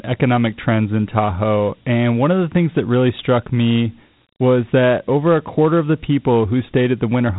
economic trends in Tahoe, and one of the things that really struck me was that over a quarter of the people who stayed at the winter